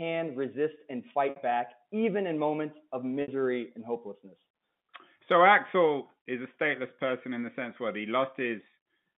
can resist and fight back, even in moments of misery and hopelessness. So Axel is a stateless person in the sense where he lost his